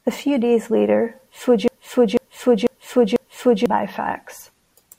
A few days later, Fujimori by fax.